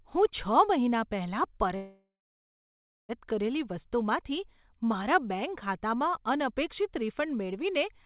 હું છ મહિના પહેલાં પરત કરેલી વસ્તુમાંથી મારા બેંક ખાતામાં અનપેક્ષિત રિફંડ મેળવીને